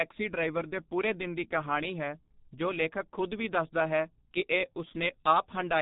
taxi driver ਦੇ ਪੂਰੇ ਦਿਨ ਦੀ ਕਹਾਣੀ ਹੈ ਜੋ ਲੇਖਕ ਖੁਦ ਵੀ ਦੱਸਦਾ ਹੈ ਕਿ ਇਹ ਉਸਨੇ ਆਪ ਹਢਾਇਆ